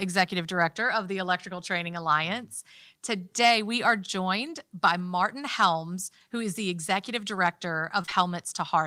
executive director of the Electrical Training Alliance. Today, we are joined by Martin Helms, who is the executive director of Helmets to Hard